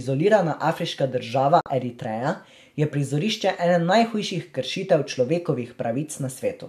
izolirana afriška država Eritreja je prizorišče ene najhujših kršitev človekovih pravic na svetu.